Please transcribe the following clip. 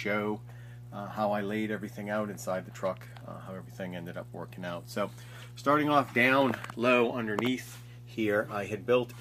show uh, how I laid everything out inside the truck, uh, how everything ended up working out. So starting off down low underneath here, I had built